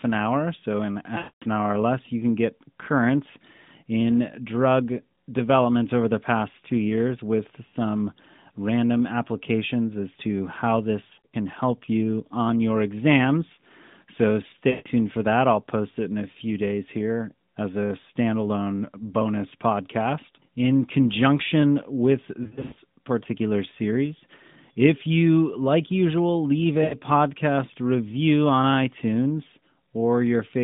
an hour. So, in a an hour or less, you can get current in drug developments over the past two years with some random applications as to how this can help you on your exams. So stay tuned for that. I'll post it in a few days here as a standalone bonus podcast in conjunction with this particular series. If you, like usual, leave a podcast review on iTunes or your